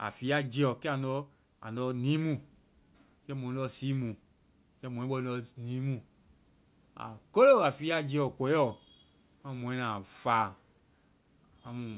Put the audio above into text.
A fiia jɛɔ. Kɛ andɔ-andɔ nii mu. kɛ mu lɔɔ sii mu. Kɛ mɔɛ bɔnu lɔ nii mu. A kolo! A fiia jiiɛɔ. Kɔɛɔ! A mu mɔnu a faa. Amu